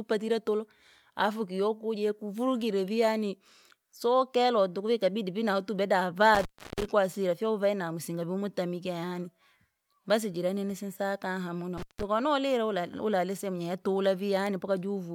surpajire ulo, afu kiyokuje yakuvurugire vii yaani, siwokelewa tuku vii ikabidi vini utubeda navaa kwa hasira fyauvae na musinga umutamike yaani. Basi jira nini sinsaka hamuna. konoulile ula- ulale sehemu yene yatula yaani mpaka juvu